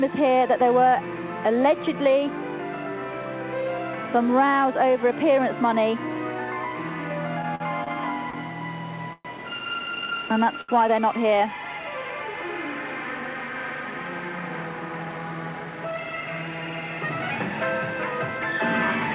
here that there were allegedly some rows over appearance money. And that's why they're not here.